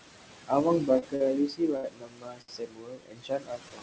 Awang Bakar Lucy Ratnammah Samuel and Chan Ah Kow